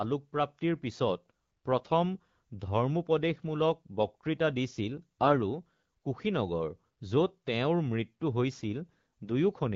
আলোকপ্ৰাপ্তিৰ পিছত প্ৰথম ধৰ্মোপদেশমূলক বক্তৃতা দিছিল আৰু কুশীনগৰ য'ত তেওঁৰ মৃত্যু হৈছিল, দুয়োখনেই